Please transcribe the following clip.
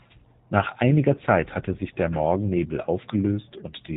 Nach einiger Zeit hatte sich der Morgennebel aufgelöst und die